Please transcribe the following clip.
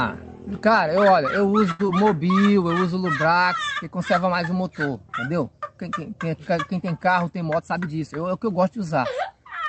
cara, eu olha, eu uso Mobil, eu uso Lubrax, que conserva mais o motor, entendeu? Quem, quem, quem, quem tem carro, tem moto, sabe disso. Eu, é o que eu gosto de usar.